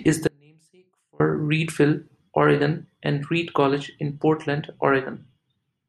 is the for Reedville, Oregon, and Reed College in Portland, Oregon.